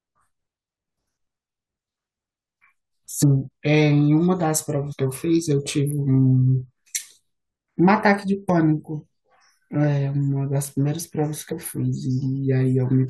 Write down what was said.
Sim, é, em uma das provas que eu fiz, eu tive um, um ataque de pânico. É uma das primeiras provas que eu fiz, e aí eu me